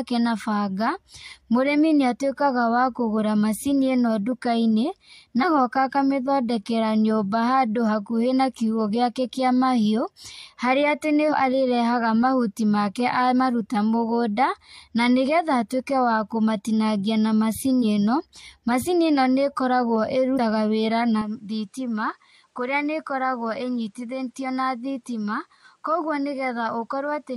na banga, mũrĩmi nĩ atwĩkaga wa kũgũra macini ĩno nduka-inĩ, na agoka agathondekera handũ hakuhĩ na kiugũ gĩake kĩa mahiu, harĩa atĩ nĩho arĩrehaga mahuti make amaruta mũgũnda , na nĩgetha atwĩke wa kũmatinangia na macini ĩno, macini ĩno nĩ ĩkoragwo irutaga wĩra na thitima, kũrĩa nĩ ĩkoragwo ĩnyitithĩtio na thitima, kũgwo nĩgetha ũkorwo